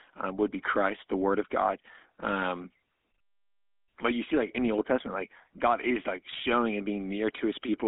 um, would be Christ, the word of God. Um, but you see, like in the Old Testament, like God is like showing and being near to his people